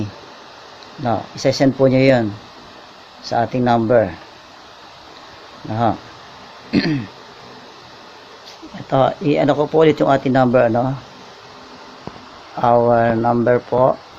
No, i send po nyo 'yon sa ating number. No. Ito, i-ano ko po ulit yung ating number, no? Our number po